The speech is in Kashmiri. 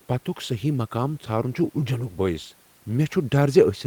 پتُک صحیح مقام ژھارن چھ الجھنُک بٲعث ۔ مےٚ چھ ڈر زِ أسۍ